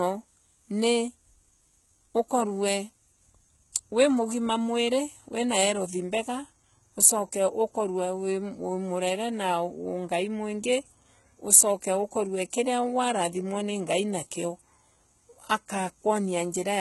ni ukurwe wi mugima mwili wina health mbega ucoke ukorwe wi murire na ungai mwingi ucoke kiria. warathimwa ni ngai nakuo agakwonia njira